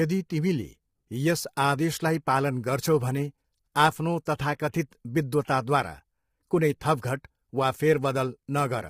यदि तिमीले यस आदेशलाई पालन गर्छौ भने, आफ्नो तथाकथित विद्वताद्वारा कुनै थपघट वा फेरबदल नगर।